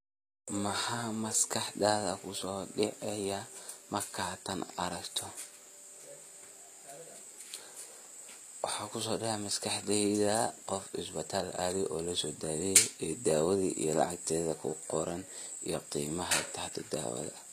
Waxa kusodacaya maskaxdeyda qof isbatal adee oo lasodaweye ee dawada iyo lacagteda kuqoran iyo qimaha tahdo dawada.